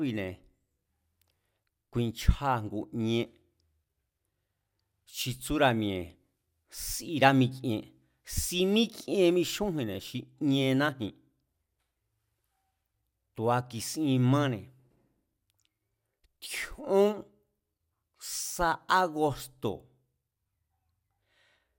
kuinchjaa ngu íén, xi tsúra̱ mi̱e̱ sirá mikien. Si míkien mixúnji̱n xi iennáji̱n, tu̱a ki̱sin máne̱, tjíón sa ágosto̱